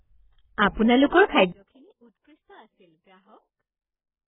আপোনালোকৰ খাদ্যখিনি উৎকৃষ্ট আছিল গ্ৰাহক